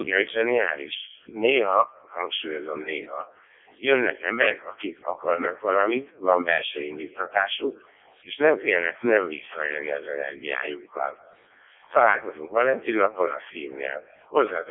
Ugye, hogy zseniális? Néha, hangsúlyozom néha, jönnek emberek, akik akarnak valamit, van belső indítatásuk, és nem félnek nem visszaélni az energiájukkal. Találkozunk Valentin napon a szívnél. Hozzátok